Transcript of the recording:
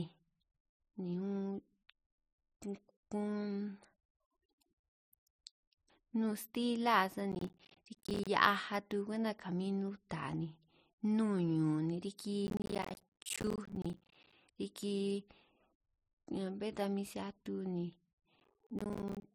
unn nnun stila sani riki hia'aj atu kwenta kamin nuta, nnun ñun ni riki nihia chuj riki ñan bé ta min si atuj ni nun.